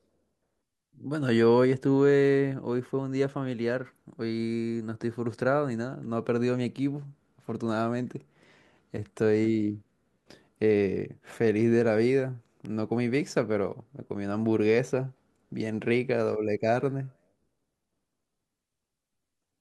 Bueno, yo hoy estuve, hoy fue un día familiar, hoy no estoy frustrado ni nada, no he perdido mi equipo, afortunadamente. Estoy eh, feliz de la vida. No comí pizza, pero me comí una hamburguesa bien rica, doble carne.